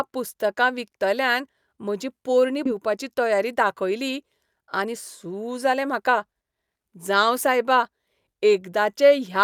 पुस्तकां विकतल्यान म्हजीं पोरणीं घेवपाची तयारी दाखयली आनी सू जालें म्हाका. जावं सायबा, एकदाचे ह्या